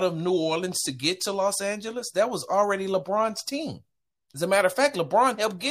of New Orleans to get to Los Angeles? That was already LeBron's team. As a matter of fact, LeBron helped